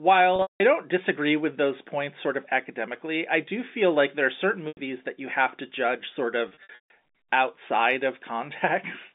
while I don't disagree with those points sort of academically, I do feel like there are certain movies that you have to judge sort of outside of context.